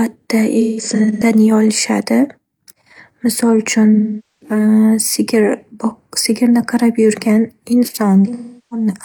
albatta, egasini taniy olishadi. Misol uchun sigir boq-sigirni qarab yurgan insonlar